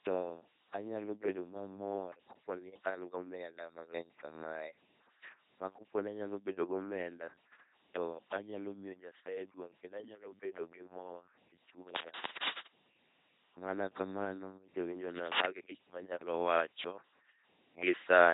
to anyalo bedo mamor koponi an gomenda mang'eny kamae, ma koponi anyalo bedo gomenda to anyalo miyo Nyasaye duong' kendo anyalo bedo gi mor e chunya. Mana kamano, jawinjona magi gik manyalo wacho gi sani.